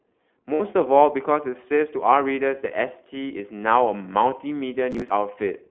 most of all because it says to our readers that S T is now a multimedia news outfit